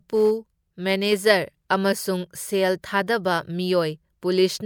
ꯃꯄꯨ, ꯃꯦꯅꯦꯖꯔ ꯑꯃꯁꯨꯡ ꯁꯦꯜ ꯊꯥꯗꯕ ꯃꯤꯑꯣꯢ ꯄꯨꯂꯤꯁꯅ